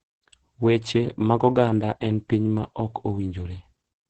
Weche mag oganda en piny ma ok owinjore